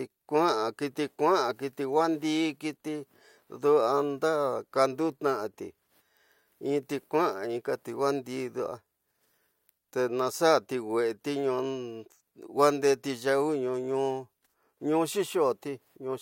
ku’via kiti kua kiti. Wanda kiti duanda kan dua tiati, kiti kusa inka kiti wanda dua te naxati uese ti nu waudeti yau’ ñu ñu, ñu xi xoti, ñu